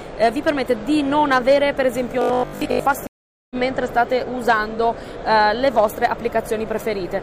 eh, vi permette di non avere, per esempio, notifiche fastidiose mentre state usando eh, le vostre applicazioni preferite.